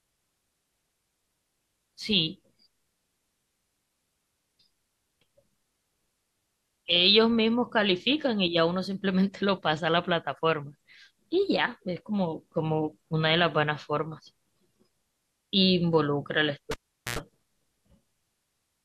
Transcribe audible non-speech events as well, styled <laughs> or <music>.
sí, ellos mismos califican y ya uno simplemente <laughs> lo pasa a la plataforma. Y ya, es como, como una de las buenas formas. Involucra al estudiantado.